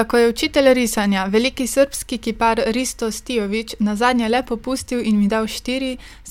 ko je učitelj risanja, veliki srbski kipar Risto Stijović, nazadnje le popustil in mi dal štiri,